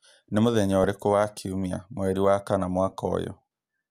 Nĩ mũthenya ũrĩkũ wa kiumia mweri wa kana mwaka ũyũ?